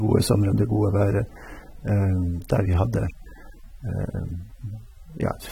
gode somrene, det gode været, der vi hadde, ja, et